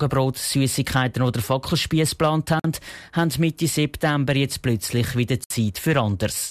Magenbrot, Süßigkeiten oder Fackelspieß geplant haben, haben Mitte September jetzt plötzlich wieder Zeit für anders.